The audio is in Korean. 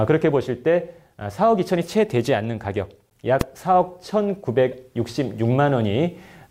그렇게 보실 때 4억 아, 2천이 채 되지 않는 가격, 약 4억 1,966만 원이